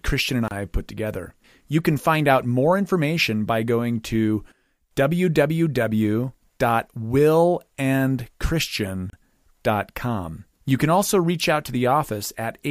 Christian and I have put together. You can find out more information by going to www.willandchristian.com. You can also reach out to the office at